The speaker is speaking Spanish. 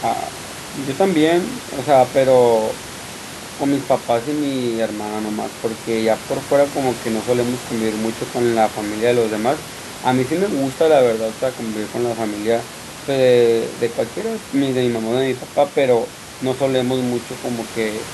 Ah, yo también, o sea, pero con mis papás y mi hermana nomás, porque ya por fuera como que no solemos convivir mucho con la familia de los demás. A mí sí me gusta, la verdad, o sea, convivir con la familia pues, de, de cualquiera, mi- de mi mamá, de mi papá, pero no solemos mucho como que